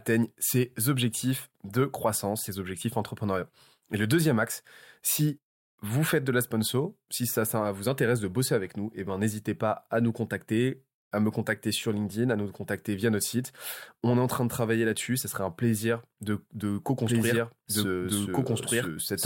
atteigne ses objectifs de croissance, ses objectifs entrepreneuriaux. Et le deuxième axe, si vous faites de la sponsor, si ça, vous intéresse de bosser avec nous, eh ben, n'hésitez pas à nous contacter, à me contacter sur LinkedIn, à nous contacter via notre site. On est en train de travailler là-dessus. ce serait un plaisir de, de co-construire ce, ce, ce, cette